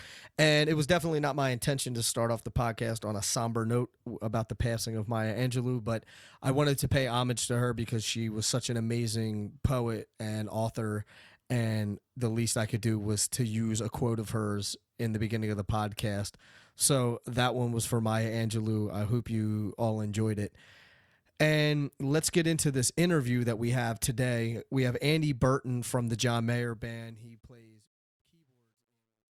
And it was definitely not my intention to start off the podcast on a somber note about the passing of Maya Angelou, but I wanted to pay homage to her because she was such an amazing poet and author. And the least I could do was to use a quote of hers in the beginning of the podcast. So that one was for Maya Angelou. I hope you all enjoyed it. And let's get into this interview that we have today. We have Andy Burton from the John Mayer Band. He plays keyboards in the